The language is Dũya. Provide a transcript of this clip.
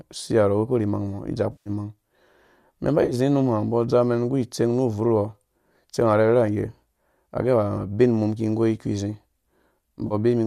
usi harɔ uwekpɔ ru imang umɔ idzakku imang umɛn iba izi unum ha umbɔ adzamɛn nggu itsɛr nu ubvur uwɔɔ itɛɛnga irherhe rangge age awu abin mum iki igoi iki zi umbɔ abea mum